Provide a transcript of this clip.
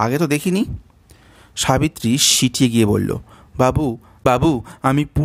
আগে তো দেখিনি সাবিত্রী সিটিয়ে গিয়ে বলল বাবু বাবু আমি